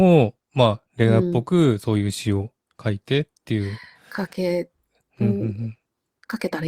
も、まあ、恋愛っぽくそういう詩を書いてっていう。うん、かけ、うん、うんうんかけたら